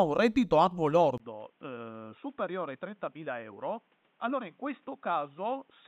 un reddito annuo lordo eh, superiore ai 30.000 euro, allora in questo caso, se